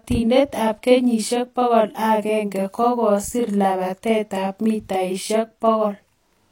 Labatindet ap kenyishek pokol ak agenge kokasiir labateet ap mitaishek pokol